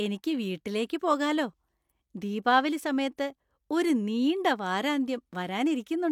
എനിക്ക് വീട്ടിലേക്ക് പോകാലോ. ദീപാവലി സമയത്ത് ഒരു നീണ്ട വാരാന്ത്യം വരാനിരിക്കുന്നുണ്ട്.